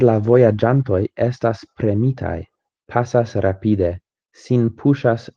la vojaĝantoj estas premitaj, pasas rapide, sin puŝas